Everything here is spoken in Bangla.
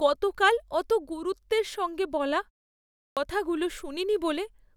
গতকাল অত গুরুত্বের সঙ্গে বলা কথাগুলো শুনিনি বলে